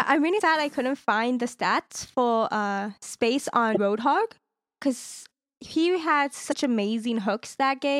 I'm really sad I couldn't find the stats for uh, space on Roadhog because he had such amazing hooks that